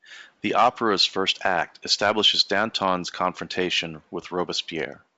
The opera's first act establishes Danton's confrontation with Robespierre.